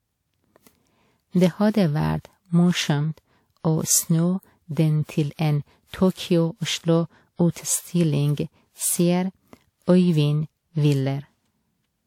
Det hadde vært morsomt å snu den til en "Tokyo-Oslo-utstilling", sier Øyvind Wyller.